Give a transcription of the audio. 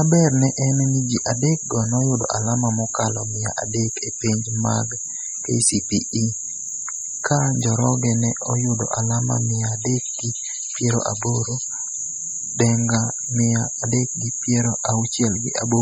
ber en ni ji adekgo noyudo alama mokalo mia adek e penj mag KCPE ka Njoroge ne oyudo alama mia adek gi piero aboro, Denga mia adek gi piero auchiel gi